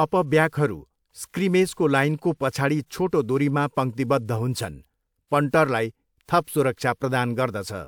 अपब्याकहरू स्क्रिमेजको लाइनको पछाडि छोटो दुरीमा पङ्क्तिबद्ध हुन्छन्, पन्टरलाई थप सुरक्षा प्रदान गर्दछ।